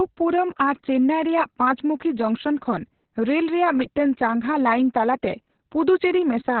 ᱵᱷᱤᱞᱩᱯᱯᱩᱨᱩᱢ ᱟᱨ ᱪᱮᱱᱱᱟᱭ ᱨᱮᱭᱟᱜ ᱯᱟᱸᱪᱢᱩᱠᱷᱤ ᱡᱚᱝᱥᱚᱱ ᱠᱷᱚᱱ ᱨᱮᱞ ᱨᱮᱭᱟᱜ ᱢᱤᱫᱴᱟᱝ ᱪᱟᱸᱜᱟ ᱞᱟᱭᱤᱱ ᱛᱟᱞᱟᱛᱮ ᱯᱩᱫᱩᱪᱮᱨᱤ ᱢᱮᱥᱟ